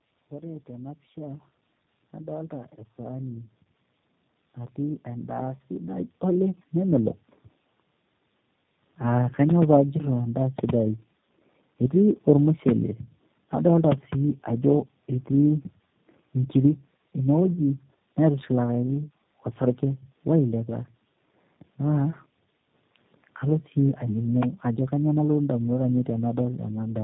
Ore tenapisha, adalta esaani natii endaa sidai oleng nemelok. Ah kanyioo pajito endaa sidai, etii ormushele, nadolta si ajo etii inkirik enewoji, naitushulakaki osarge weilata. Naa, kalo si alimu ajo kanyioo nalotu indamunot ainei tenadol enadaa.